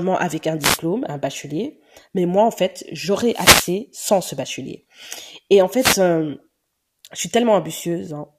avec un diplôme, un bachelier, mais moi, en fait, j'aurais accès sans ce bachelier. Et en fait, je suis tellement ambitieuse, hein,